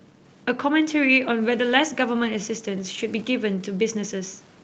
a commentary on whether less government assistance should be given to businesses